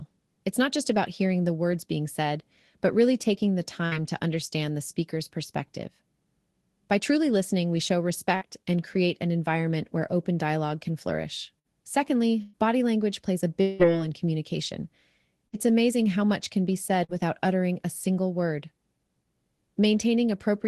It's not just about hearing the words being said, but really taking the time to understand the speaker's perspective. By truly listening, we show respect and create an environment where open dialogue can flourish. Secondly, body language plays a big role in communication. It's amazing how much can be said without uttering a single word. Maintaining appropriate